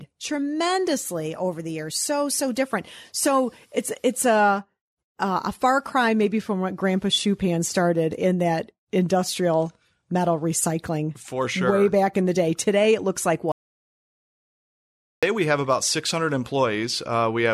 tremendously over the years. So so different. So it's it's a a far cry maybe from what Grandpa Schupan started in that industrial metal recycling for sure way back in the day today it looks like what today we have about 600 employees uh, we have